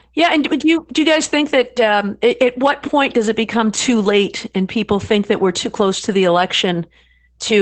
Yeah. And do you, do you guys think that um, it, at what point does it become too late and people think that we're too close to the election